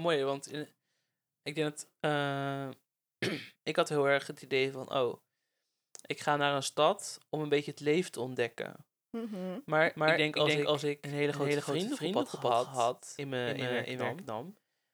een mooie, want in, ik denk dat. Eh, ik had heel erg het idee van, oh, ik ga naar een stad om een beetje het leven te ontdekken. Mhm. Maar ik denk als ik een hele grote vriendengroep had gehad in, mijn, in